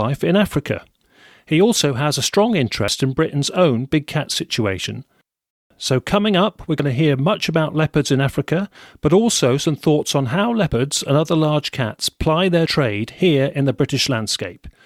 in Africa. He also has a strong interest in Britain's own big cat situation. So, coming up, we're going to hear much about leopards in Africa, but also some thoughts on how leopards and other large cats ply their trade here in the British landscape.